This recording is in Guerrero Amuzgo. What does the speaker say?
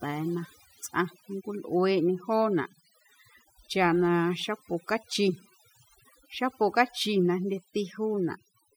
nnda̱a̱ na tsꞌaⁿ nncwilꞌueeꞌñe joonaꞌ chaꞌ na xapo cachi, xapo cachi na jndyeti juunaꞌ